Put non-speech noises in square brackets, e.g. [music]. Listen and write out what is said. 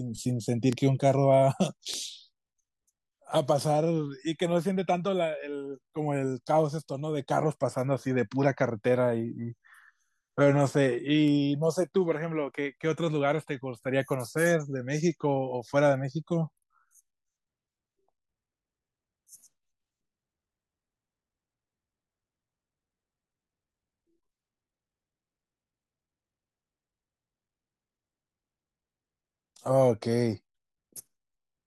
sin, sin sentir que un carro va [laughs] a pasar y que no se siente tanto la, el, como el caos esto, ¿no? De carros pasando así de pura carretera y, y pero no sé, y no sé tú, por ejemplo, ¿qué, qué otros lugares te gustaría conocer de México o fuera de México? Ok.